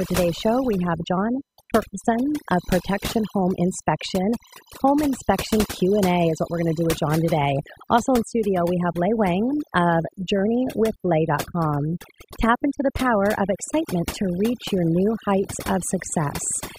today's show, we have John Torkelson of Protection Home Inspection. Home Inspection Q&A is what we're going to do with John today. Also in studio, we have Lei Wang of JourneyWithLei.com. Tap into the power of excitement to reach your new heights of success.